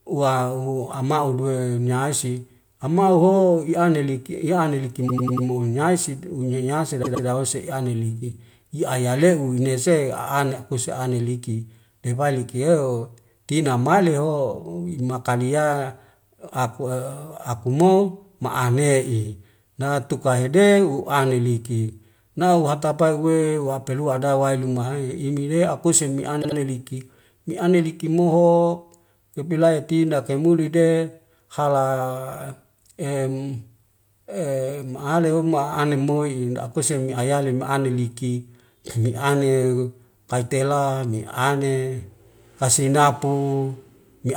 uwa hu amau uduwe niaisi amu ho ye ane liki ya ane liki mohnyaesit unyanyaset lau ese aneliki yi aya lehu unese a'anek kuse ane liki debail liki eo tena maile ho makalia ako wo aku mo ma'ane i na tukahe de u'ane liki nau hatapae uwe wa pelu ada wae luma hi ime re akuse me ane liki me ane liki moho yepelae ti ndakemule de hala em e ma'ale hum ma'ane moi'i nda'akuse me ayale ma'ane liki meane kaitelo meane fasinapu